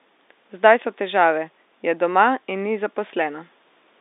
Zdaj so težave, je doma in ni zaposlena.